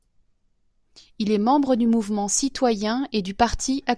Il est membre du mouvement citoyen et du parti